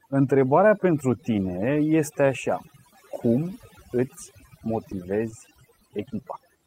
Întrebarea pentru tine este așa. Cum îți motivezi echipa?